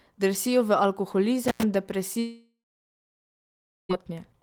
Drsijo v alkoholizem, depresije motnje.